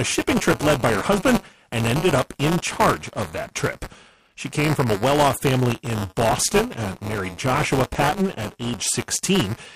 a shipping trip led by her husband and ended up in charge of that trip. She came from a well off family in Boston and married Joshua Patten at age 16.